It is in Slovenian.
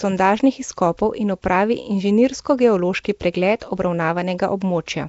sondažnih izkopov in opravi inženirskogeološki pregled obravnavanega območja.